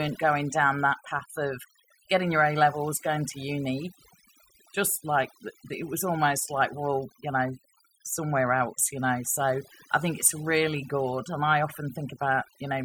weren't going down that path of getting your A levels, going to uni, just like it was almost like, well, you know, somewhere else, you know. So I think it's really good, and I often think about, you know,